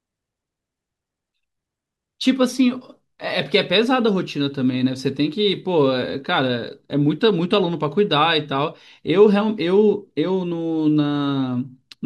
Tipo assim, é, é porque é pesada a rotina também, né? Você tem que, pô, é, cara, é muita, muito aluno pra cuidar e tal. Eu, real- eu, eu no, na, na